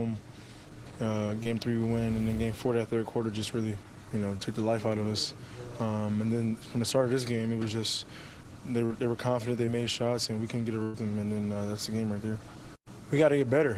Uh, game three we win, and then game four that third quarter just really, you know, took the life out of us. Um, and then when start started this game, it was just they were they were confident. They made shots, and we couldn't get a rhythm. And then uh, that's the game right there. We got to get better